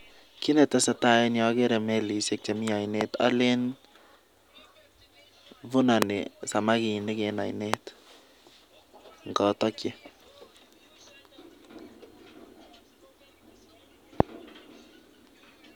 Kiit ne tesetai eng yu, ageere melisiek chemi ainet, alen vunani samakinik eng oinet ngatakchi.